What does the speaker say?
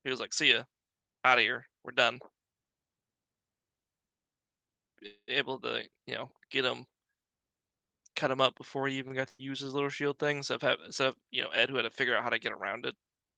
He was like, "See ya, out of here, we're done." Able to you know get him, cut him up before he even got to use his little shield thing. So have so you know Ed who had to figure out how to get around it.